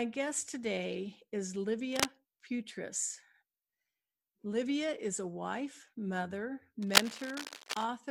guest today is Livia Putris. Livia is a wife, mother, mentor, author,